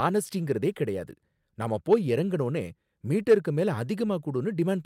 ஹானஸ்டிங்கிறதே கிடையாது, நாம போய் இறங்குனோனே 'மீட்டருக்கு மேல அதிகமா குடு'ன்னு டிமான்ட்